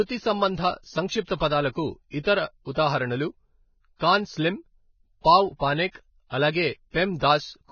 సంబంధ సంక్షిప్త పదాలకు ఇతర ఉదాహరణలు 'కాన్ స్లిమ్ ', 'పావ్ పానిక్' అలాగే 'పెం దాస్'